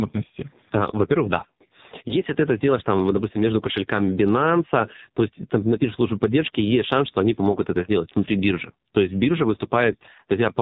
грамотности. Э, во-первых, да. Если ты это сделаешь, там, допустим, между кошельками Binance, то есть там напишешь службу поддержки, есть шанс, что они помогут это сделать внутри биржи. То есть биржа выступает для тебя